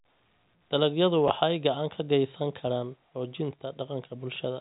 Dalagyadu waxay gacan ka geysan karaan xoojinta dhaqanka bulshada.